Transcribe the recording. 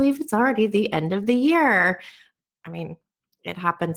believe it's already the end of the year. I mean, it happened